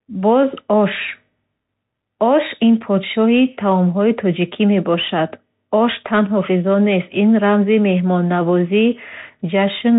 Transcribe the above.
Боз Ош. Ош ин подшоҳи таомҳои тоҷикӣ мебошад. Ош танҳо ғизо нест — ин рамзи меҳмоннавозӣ, ҷашн